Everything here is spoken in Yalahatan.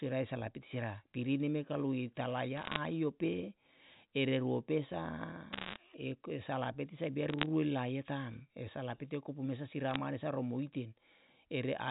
pusirae sae lapiti sira pirine me kalu i talaya aiyope ere ruope sa ekue salapeti sae biar rurue laie ta'm e salapitie kupu mesa sira mane sa romo iten ere